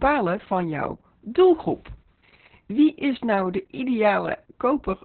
bepalen van jouw doelgroep. Wie is nou de ideale koper